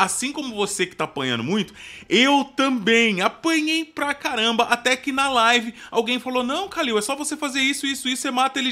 assim como você que tá apanhando muito, eu também apanhei pra caramba, até que na live alguém falou, não, Calil, é só você fazer isso, isso, isso, você mata ele